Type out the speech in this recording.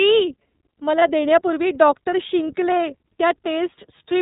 शी, मला देण्यापूर्वी डॉक्टर शिंकले त्या टेस्ट